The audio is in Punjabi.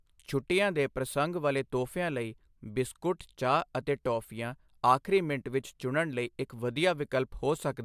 ਛੁੱਟੀਆਂ ਦੇ ਪ੍ਰਸੰਗ ਵਾਲੇ ਤੋਹਫ਼ਿਆਂ ਲਈ ਬਿਸਕੁਟ, ਚਾਹ ਅਤੇ ਟੌਫ਼ੀਆਂ ਆਖਰੀ ਮਿੰਟ ਵਿੱਚ ਚੁਣਨ ਲਈ ਇੱਕ ਵਧੀਆ ਵਿਕਲਪ ਹੋ ਸਕਦੇ